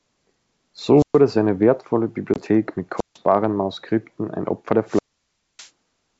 So wurde seine wertvolle Bibliothek mit kostbaren Manuskripten ein Opfer der